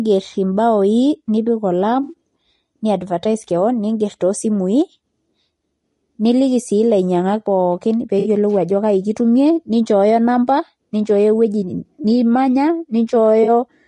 niingerr imbaa nipik olaam ni advertise kewon niingerr toosimui niliki sii ilainyiangak pooki ajo kaji kitumie ninchooyo namba ninchooyo ewueji nimanya ninchooyo